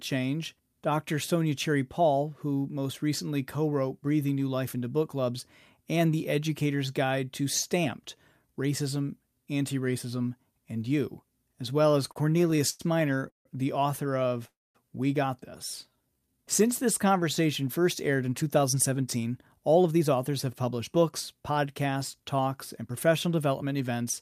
Change, Dr. Sonja Cherry-Paul, who most recently co wrote Breathing New Life into Book Clubs, and The Educator's Guide to Stamped Racism, Anti Racism, and You, as well as Cornelius Minor, the author of We Got This. Since this conversation first aired in 2017, all of these authors have published books, podcasts, talks, and professional development events